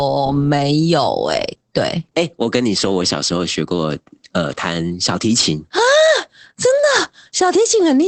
没有。哎，对，哎，我跟你说，我小时候学过，呃，弹小提琴啊，真的，小提琴很厉